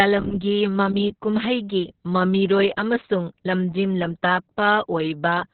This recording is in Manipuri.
ꯃꯂꯌꯥꯂꯝꯒꯤ ꯃꯃꯤ ꯀꯨꯝꯍꯩꯒꯤ ꯃꯃꯤꯔꯣꯏ ꯑꯃꯁꯨꯡ ꯂꯝꯖꯤꯡ ꯂꯝꯇꯥꯛꯄ ꯑꯣꯏꯕ